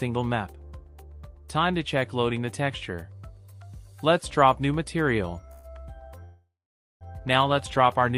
single map. Time to check loading the texture. Let's drop new material. Now let's drop our new